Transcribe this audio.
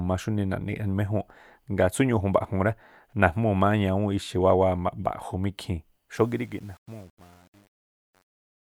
iguma̱ xúnii jaꞌnii e̱ni méjúu̱nꞌ. Ngaa̱ tsú ñu̱ꞌju̱n mba̱juu̱n rá, najmúu̱ má ñawúúnꞌ ixi̱ wáa̱ wáa̱ má mbaꞌju̱ rí ikhii̱n xógíꞌ rígi̱ꞌ najmúu̱ jma̱a rí nandoo